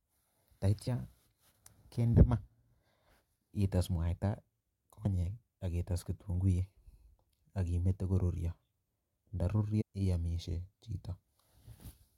ak ityok kende maa ites muaita, nyanyik ak ites kitumguik ak imete koruryo ndoruryo iomishe chito.